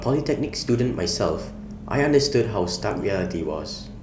polytechnic student myself I understood how stark reality was